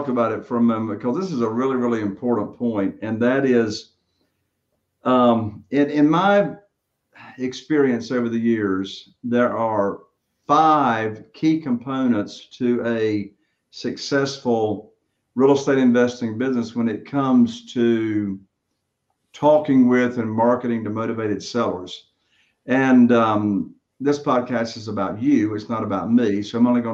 about it for a moment because this is a really, really important point, and that is, um, in, in my experience over the years, there are five key components to a successful real estate investing business when it comes to talking with and marketing to motivated sellers. And um, this podcast is about you; it's not about me. So I'm only going